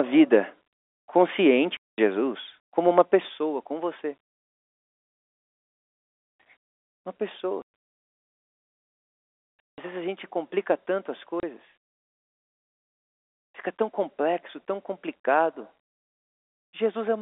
vida consciente Jesus como uma pessoa, com você. Uma pessoa. às vezes a gente complica tanto as coisas. Fica tão complexo, tão complicado. Jesus é